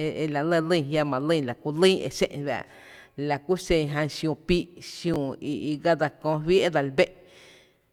e la lɇ lýn jiama’ lýn la kú lyn e xé’n, la ku xiüü i píí’